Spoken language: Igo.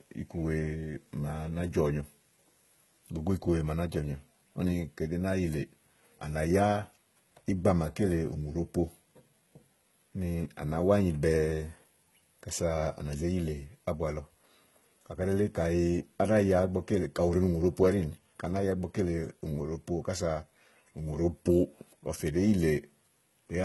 iku wèe màa ná jɔ̀ nyòo, ikugúgú ìku màa nájɔ̀ nyòo únika èé do náa yìlè à nà yá ígba màa lèe ùŋù ɖòo po úni á nàá wa ányi bɛ̀ɛ kása à nà zé yìlè ábua lɔ kayi káyí élí kayi á nà ya ígbɔké lèe kayi ùŋù ɖòo po ɛɖíì, ka à nà ya ígbɔké lèe ùŋù ɖòo po kása ùŋù ɖòo po, ɔwɔ fè ɖèé yilèe yáá